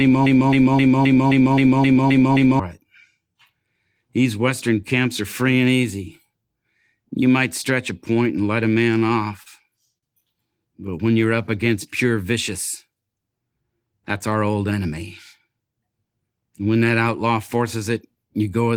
it. These western camps are free and easy. You might stretch a point and let a man off. But when you're up against pure vicious, that's our old enemy. And when that outlaw forces it, you go